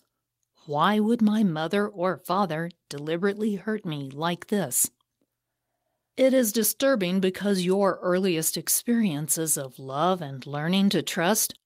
why would my mother or father deliberately hurt me like this? It is disturbing because your earliest experiences of love and learning to trust